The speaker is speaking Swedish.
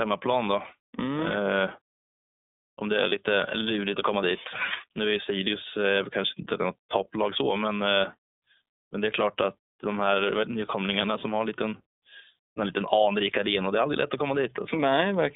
hemmaplan då. Mm. Eh, om det är lite lurigt att komma dit. Nu är ju Sirius eh, kanske inte något topplag så, men, eh, men det är klart att de här nykomlingarna som har en liten, en liten anrik arena, det är aldrig lätt att komma dit. Alltså. Nej, verkligen.